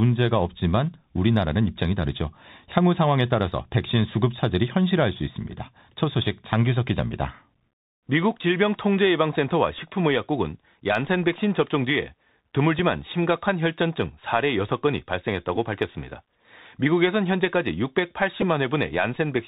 문제가 없지만 우리나라는 입장이 다르죠. 향후 상황에 따라서 백신 수급 차질이 현실화할 수 있습니다. 첫 소식 장규석 기자입니다. 미국 질병통제예방센터와 식품의약국은 얀센 백신 접종 뒤에 드물지만 심각한 혈전증 사례 6건이 발생했다고 밝혔습니다. 미국에선 현재까지 680만 회분의 얀센